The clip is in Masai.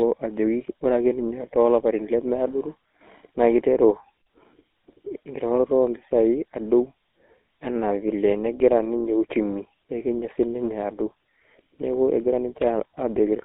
ajo, wore ake ninye toolapaitin lemeadoru, naa kiteru, enkirruaroto oompisai aadou, enaa vile nekira ninye uchumi ekenya sininye adou. Neeku ekira ninche aajoki